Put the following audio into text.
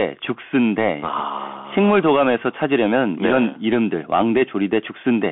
죽순대. 아. 식물 도감에서 찾으려면 네. 이런 네. 이름들 왕대, 조리대, 죽순대